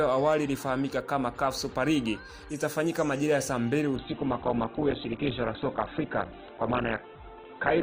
awali ilifahamika kama CAF Super League itafanyika majira ya saa mbili usiku makao makuu ya shirikisho la soka Afrika kwa maana ya Cairo,